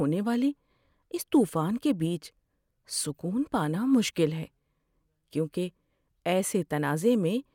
ہونے والے اس طوفان کے بیچ سکون پانا مشکل ہے، کیونکہ ایسے تنازعے میں